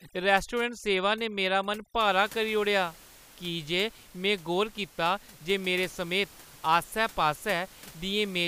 restaurant सेवा ने मेरा मन भारा करी ओड़ेआ की जे में गौर कीता जे मेरे समेत आस्सै-पास्सै दियें